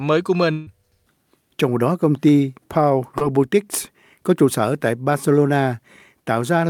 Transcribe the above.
mới của mình. Trong đó, công ty Paul Robotics có trụ sở tại Barcelona tạo ra